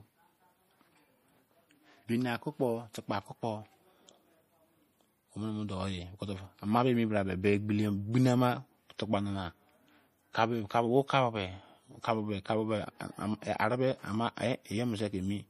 biniaka kpo bakpe kor kpo omene do far kagbo ama meh yebo sei ke mi